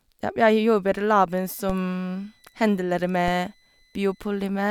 Ja, jeg jobber laben som handler med biopolymer.